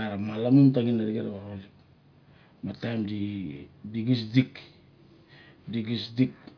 gat a malamun taxin arixen ta we ralep. Ma taim di kisdik di